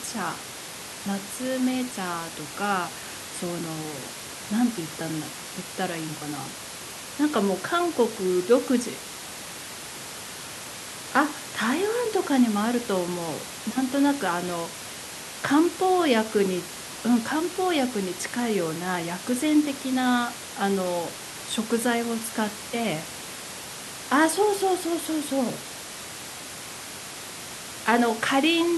茶、夏目茶とか、その、なんて言ったんだ、言ったらいいのかな。なんかもう韓国独自。あ、台湾とかにもあると思う。なんとなくあの、漢方薬に、うん、漢方薬に近いような薬膳的な、あの、食材を使って、あ、そうそうそうそうそう。あの、かりん